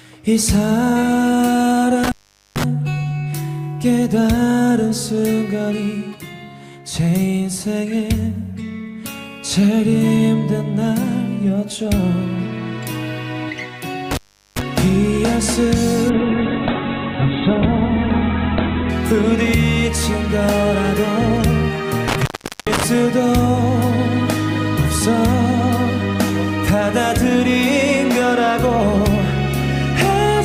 이 사랑을 깨달은 순간이 제 인생의 제일 힘든 날이었죠 Yes. 서서 부딪힌 거라도 수도 없어 받아들인 거라고 하지만